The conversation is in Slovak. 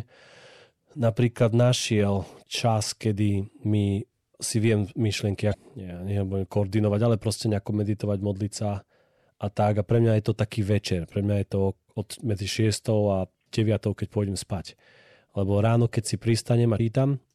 napríklad našiel čas, kedy mi si viem myšlienky nie, nie koordinovať, ale proste nejako meditovať, modliť sa a tak. A pre mňa je to taký večer. Pre mňa je to od, medzi 6 a 9, keď pôjdem spať. Lebo ráno, keď si pristanem a čítam,